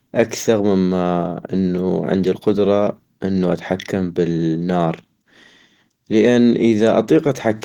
اكثغ مما انو عندي القدرة انو اتحكم بالنار - لان اذا اطيق اتحكم